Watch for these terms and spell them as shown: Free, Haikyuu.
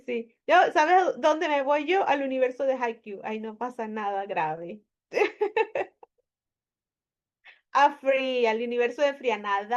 sí. Yo, ¿sabes dónde me voy yo? Al universo de Haikyuu. Ahí no pasa nada grave. a Free, al universo de Free, a